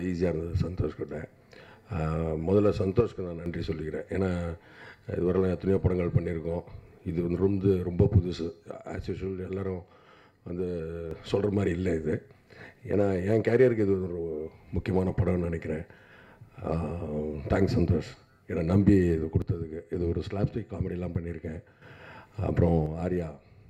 ஈஸியாக இருந்தது சந்தோஷ் கிட்ட முதல்ல சந்தோஷ்க்கு நான் நன்றி சொல்லிக்கிறேன் ஏன்னா இதுவரைலாம் எத்தனையோ படங்கள் பண்ணியிருக்கோம் இது வந்து ரொம்ப புதுசு ஆஸ் யூஷுவல் எல்லோரும் வந்து சொல்கிற மாதிரி இல்லை இது ஏன்னா என் கேரியருக்கு இது ஒரு முக்கியமான படம்னு நினைக்கிறேன் தேங்க்ஸ் சந்தோஷ் என்னை நம்பி இது கொடுத்ததுக்கு இது ஒரு ஸ்லாப்ஸ்டிக் காமெடிலாம் பண்ணியிருக்கேன் அப்புறம் ஆர்யா